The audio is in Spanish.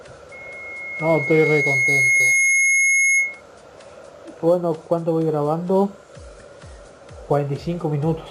No, estoy re contento. Bueno, ¿cuánto voy grabando? 45 minutos.